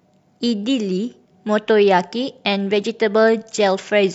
Idili Motoyaki and Vegetable Jalfrezi